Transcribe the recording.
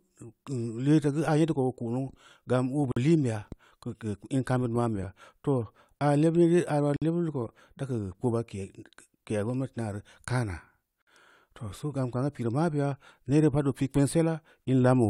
leta geu aa nyed dau oo ko nou gam oo beu liin beya, keu in kam bid ma’n beya, too aa leb yee geu, abira lebilleu ko, da keu kpoba ke’a gomnati naareu kaana, soo gam kanga pireu na’abaya, neere pad oo pi kpengsela in lambu